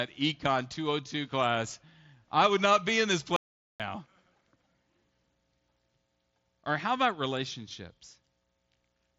that Econ 202 class, I would not be in this place now. Or how about relationships?